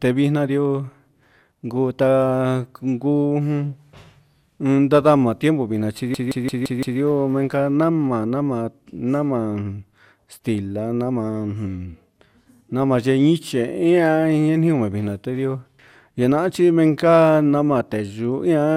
tevixna ihó, nguta nguu unana tiempo kuche xherió inka nama nama nama estila nama, nama nichein yee ñaiin vixna nina te ihó chenka nika nama teyuu ian